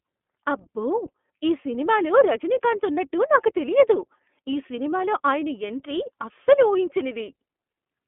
అబ్బో! ఈ సినిమాలో రజనీకాంత్ ఉన్నట్టు నాకు తెలియదు. ఈ సినిమాలో ఆయన ఎంట్రీ అస్సలు ఊహించనిది.